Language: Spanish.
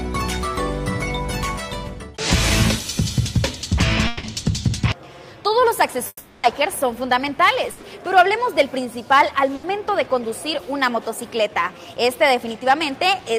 bikers son fundamentales, pero hablemos del principal al momento de conducir una motocicleta. Este definitivamente es